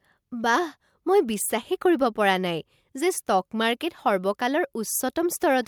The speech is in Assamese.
বাহ, মই বিশ্বাসেই কৰিব পৰা নাই যে ষ্টক মাৰ্কেট সৰ্বকালৰ উচ্চতম স্তৰত